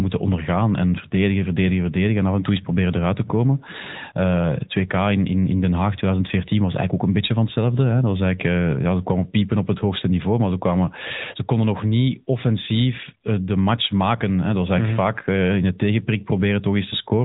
moeten ondergaan en verdedigen, verdedigen, verdedigen en af en toe eens proberen eruit te komen. Uh, k WK in, in, in Den Haag 2014 was eigenlijk ook een beetje van hetzelfde. Hè. Dat was eigenlijk, eh, ja, ze kwamen piepen op het hoogste niveau, maar ze, kwamen, ze konden nog niet offensief eh, de match maken. Hè. Dat was eigenlijk mhm. vaak in het tegenprik proberen toch eens te scoren.